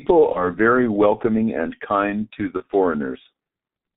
people very welcoming and kind to the foreigners.